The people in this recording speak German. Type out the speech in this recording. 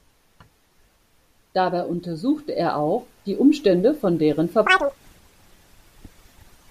Dabei untersuchte er auch die Umstände von deren Verbreitung.